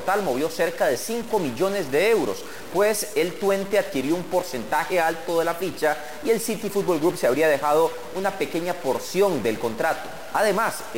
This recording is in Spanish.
total movió cerca de 5 millones de euros, pues el Twente adquirió un porcentaje alto de la ficha y el City Football Group se habría dejado una pequeña porción del contrato. Además,